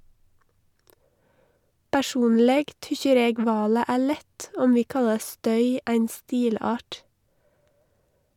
Personleg tykkjer eg valet er lett, om vi kallar støy ein stilart.